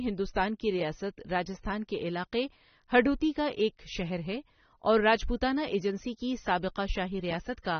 ہندوستان کی ریاست راجستھان کے علاقے ہڈوتی کا ایک شہر ہے اور راجپوتانہ ایجنسی کی سابقہ شاہی ریاست کا